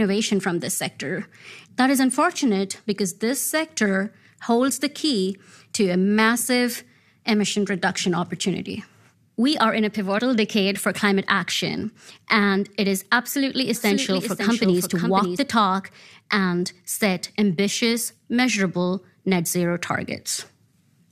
innovation from this sector. That is unfortunate because this sector holds the key to a massive emission reduction opportunity. We are in a pivotal decade for climate action, and it is absolutely essential for companies to walk the talk and set ambitious, measurable net zero targets.